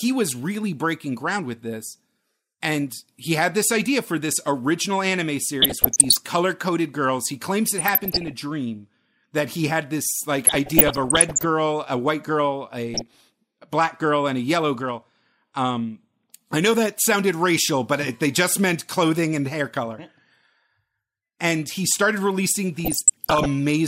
he was really breaking ground with this. And he had this idea for this original anime series with these color coded girls. He claims it happened in a dream that he had this like idea of a red girl, a white girl, a black girl, and a yellow girl. Um, I know that sounded racial, but it, they just meant clothing and hair color. And he started releasing these amazing